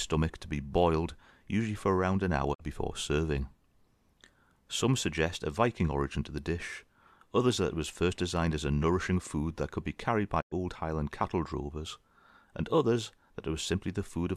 stomach to be boiled, usually for around an hour before serving. Some suggest a Viking origin to the dish, others that it was first designed as a nourishing food that could be carried by old Highland cattle drovers, and others that it was simply the food of